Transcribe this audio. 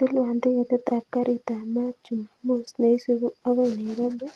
itilwan tiketit ab garit ab maat chumamos neisubu akoi nairobi